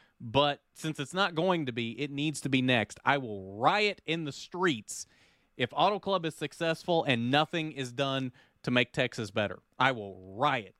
but since it's not going to be, it needs to be next. I will riot in the streets if Auto Club is successful and nothing is done to make Texas better. I will riot.